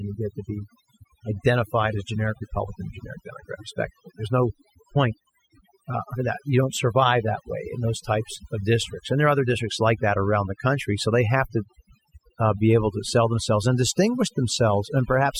any good to be identified as generic Republican or generic Democrat, respectively. There's no point uh, for that. You don't survive that way in those types of districts. And there are other districts like that around the country. So they have to uh, be able to sell themselves and distinguish themselves and perhaps